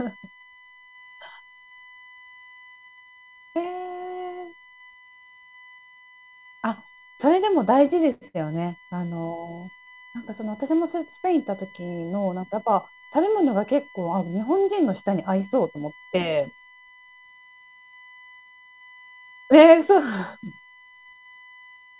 えー、あ、それでも大事ですよね。あのーなんかその私もススペイン行った時の、なんかやっぱ食べ物が結構、あ、日本人の舌に合いそうと思って、ね、そう。